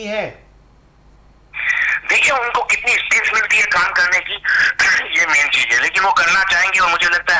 हैं तो उनको कितनी स्पेस मिलती है काम करने की ये मेन चीज है लेकिन वो करना चाहेंगे और मुझे लगता है